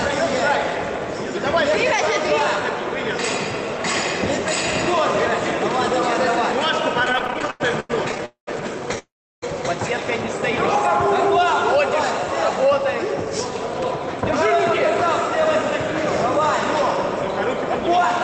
съесть. Давай, давай. Давай, давай, давай. Ну, Ножку поработай в ну. нож. Под сеткой не стоишь. Ходишь, работаешь. Держи руки. Давай, ну.